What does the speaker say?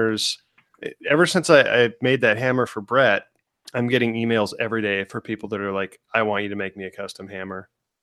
ever since I, I made that hammer for Brett, I'm getting emails every day for people that are like, I want you to make me a custom hammer.